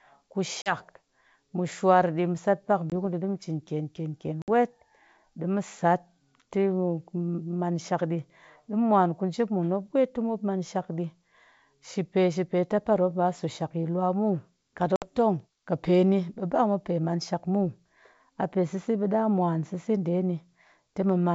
kushak mɨ shwar ɗi mɨ sat pak ɓi kudi ɗi mɨ cim kyenkyen wet ɗi mɨ sat ti mɨ manshak ɗi. Ɗi mɨ mwan ku njep mun mop wet ti mop manshak ɗi shipe shipe tap par mop ɓa soshak yi luwa muw. Kat tong kipeni ɓi ba mop pe manshak muw, a pe sese ɓi ɗaa mwan sese ɗe ni te mɨ